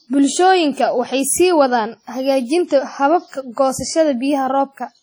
Bulshooyinka waxay sii wadaan hagaajinta hababka goosashada biyaha roobka.